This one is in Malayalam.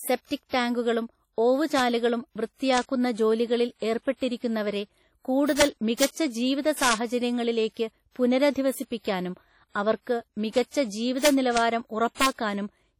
സെപ്റ്റിക് ടാങ്കുകളും ഓവുചാലുകളും വൃത്തിയാക്കുന്ന ജോലികളിൽ ഏർപ്പെട്ടിരിക്കുന്നവരെ കൂടുതൽ മികച്ച ജീവിത സാഹചര്യങ്ങളിലേക്ക് പുനരധിവസിപ്പിക്കാനും, അവർക്ക് മികച്ച ജീവിത നിലവാരം ഉറപ്പാക്കാനും